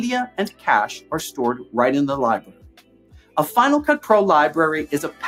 media and cache are stored right in the library. A Final Cut Pro library is a